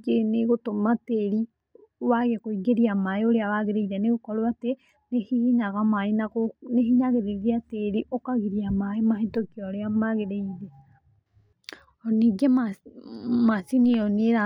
nĩ ĩgũtũma tĩri wage kuingĩria maĩ ũrĩa wagĩrĩire, nĩ gũkorwo atĩ, nĩ ĩhihinyaga maĩ na nĩ ĩhinyagĩrĩria tĩri ũkagiria maĩ mahetũke ũrĩa magĩrĩire. Ona ningĩ macini ĩyo nĩ